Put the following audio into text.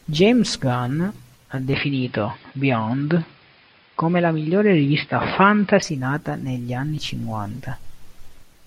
James Gunn ha definito "Beyond" come la miglior rivista fantasy nata negli anni cinquanta.